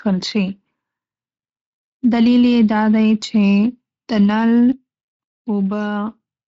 شي. دلیل یې دا دی چې د نل اوبه